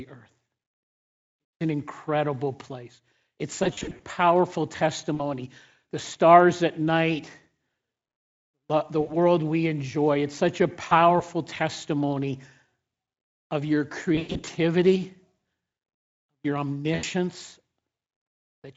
the earth. An incredible place. It's such a powerful testimony. The stars at night, the world we enjoy, it's such a powerful testimony of your creativity, your omniscience, that